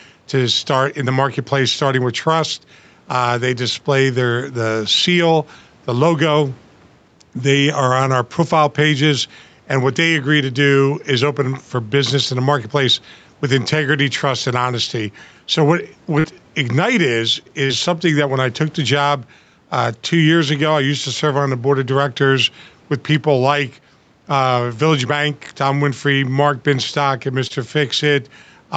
to start in the marketplace, starting with trust. Uh, they display their the seal, the logo. They are on our profile pages, and what they agree to do is open for business in the marketplace with integrity, trust, and honesty. So what what Ignite is is something that when I took the job uh, two years ago, I used to serve on the board of directors with people like uh, Village Bank, Tom Winfrey, Mark Binstock, and Mr. Fix